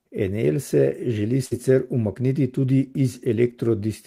Enel se želi sicer umakniti tudi iz elektrodistribucije